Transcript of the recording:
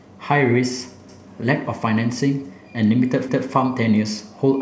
high risk lack of financing and limited farm tenures hold